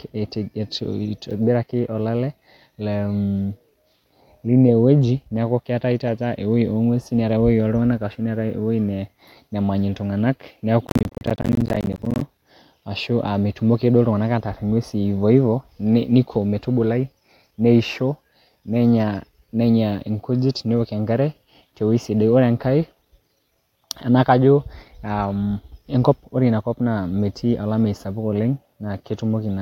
itobiraki olale, le um line wueji, neeku keetae taata ewueji o ng'uesin neetae ewueji oltung'anak, ashu neetae ewueji nemany iltung'anak, neeku mepuo taata ninche ainepuno, ashu a metumoki ake duo iltung'anak ataar ing'uesin ivo ivo ,niko metubulai, neisho, nenya inkujit, neok enkare tewoi sidai. Ore enkae na kajo metii inakop olameyu sapuk oleng' neku ketumoki